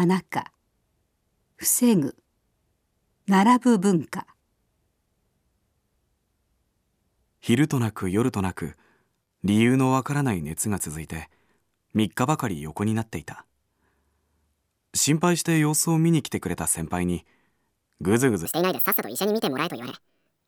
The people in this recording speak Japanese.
7課防ぐ並ぶ文化昼となく夜となく理由のわからない熱が続いて3日ばかり横になっていた心配して様子を見に来てくれた先輩にぐずぐずしていないでさっさと医者に診てもらえと言われ